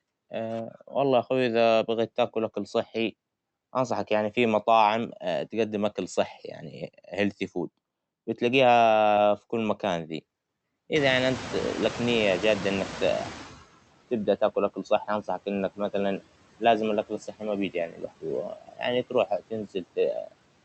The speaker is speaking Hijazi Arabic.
والله أخوى إذا بغيت تاكل أكل صحى ، أنصحك يعنى فى مطاعم تقدم أكل صحى يعنى هيلسى فود ، بتلاقيها فى كل مكان زى إذ يعنى أنت لك نيه جادة إنت ت- تبدأ تاكل أكل صحى أنصحك إنك مثلاً لآزم الأكل الصحى ما بيجى يعنى لوحده ، يعنى تروح تنزل ت-